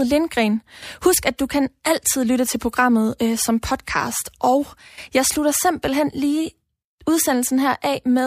Lindgren. Husk, at du kan altid lytte til programmet øh, som podcast, og jeg slutter simpelthen lige udsendelsen her af med